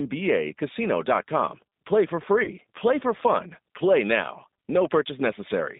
B A, casino.com. Play for free. Play for fun. Play now. No purchase necessary.